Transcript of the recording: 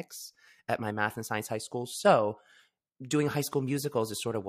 at my math and science high school. So doing high school musicals is sort of